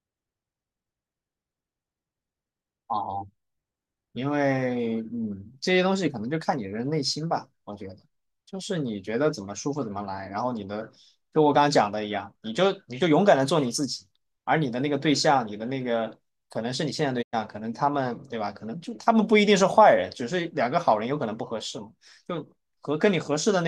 哦，因为嗯，这些东西可能就看你的内心吧，我觉得，就是你觉得怎么舒服怎么来，然后你的，就我刚刚讲的一样，你就你就勇敢的做你自己，而你的那个对象，你的那个可能是你现在对象，可能他们对吧？可能就他们不一定是坏人，只是两个好人有可能不合适嘛，就和跟你合适的那